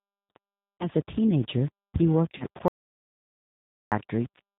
As a teenager he worked at Pork factory